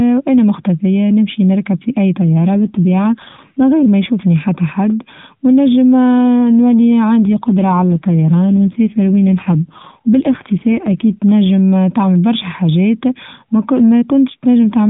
وأنا مختفية نمشي نركب في أي طيارة بالطبيعة من غير ما يشوفني حتى حد وينچم اا نولي عندي قدرة على طيران ونسافر لوين نحب، وبالإختفاء أكيد تنچم تعمل برشا حاچات ما كنتش تنچم تعملها